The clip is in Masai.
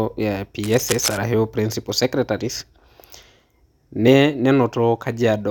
ps's arashu principal secretaries, neinoto kajiado,